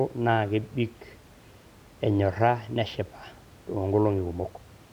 na kebik enyorra neshipa toonkolong'i kumok.